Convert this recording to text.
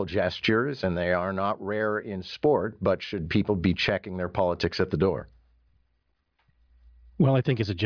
gestures, and they are not rare in sport, but should people be checking their politics at the door? Well, I think as a